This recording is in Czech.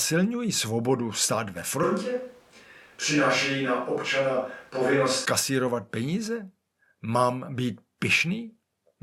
znásilňují svobodu stát ve frontě? Přinášejí na občana povinnost kasírovat peníze? Mám být pyšný?